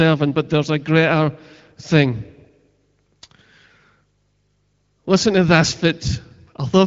serving, but there's a greater thing. Listen to this bit. I love